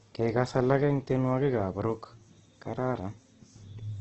Kekass alak eng tienwokikab Rock kararan